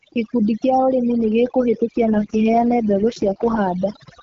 Gĩkundi kĩa ũrĩmi nĩgĩkũhetũkia na kĩheane mbegũ cia kũhanda